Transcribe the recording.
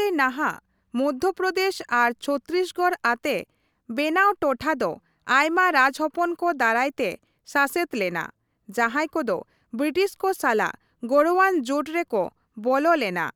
ᱛᱮ ᱱᱟᱦᱟᱜ ᱢᱚᱫᱫᱷᱚᱯᱚᱨᱫᱮᱥ ᱟᱨ ᱪᱷᱚᱛᱨᱤᱥᱜᱚᱲ ᱟᱛᱮ ᱢᱮᱱᱟᱣ ᱴᱚᱴᱷᱟ ᱫᱚ ᱟᱭᱢᱟ ᱨᱟᱡᱽᱦᱚᱯᱚᱱ ᱠᱚ ᱫᱟᱨᱟᱭᱛᱮ ᱥᱟᱥᱮᱛ ᱞᱮᱱᱟ, ᱡᱟᱸᱦᱟᱭ ᱠᱚᱫᱚ ᱵᱨᱤᱴᱤᱥ ᱠᱚ ᱥᱟᱞᱟᱜ ᱜᱚᱲᱚᱣᱟᱱ ᱡᱳᱴ ᱨᱮᱠᱚ ᱵᱚᱞᱚ ᱞᱮᱱᱟ ᱾